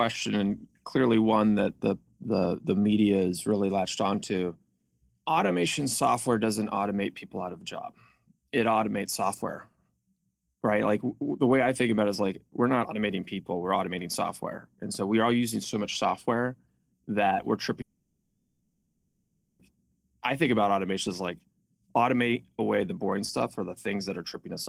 question. And clearly one that the the the media is really latched onto. Automation software doesn't automate people out of a job. It automates software, right? Like w- the way I think about it is like we're not automating people, we're automating software, and so we are using so much software that we're tripping I think about automation as like automate away the boring stuff or the things that are tripping us